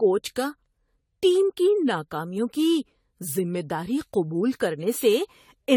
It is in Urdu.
کوچ کا ٹیم کی ناکامیوں کی ذمہ داری قبول کرنے سے